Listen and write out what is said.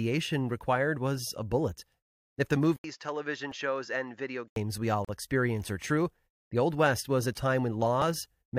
mediation required was a bullet. If the movies, television shows, and video games we all experience are true, the Old West was a time when laws